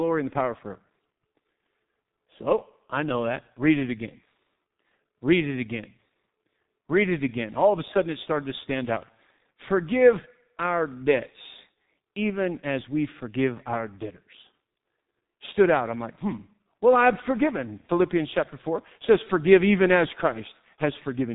glory and the power forever. So, I know that. Read it again. Read it again. Read it again. All of a sudden, it started to stand out. Forgive our debts, even as we forgive our debtors. Stood out. I'm like, hmm, well, I've forgiven. Philippians chapter 4 says, Forgive even as Christ has forgiven